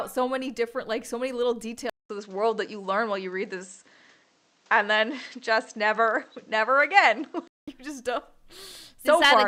so many different, like, so many little details to this world that you learn while you read this, and then just never, never again. like, you just don't. So is that far,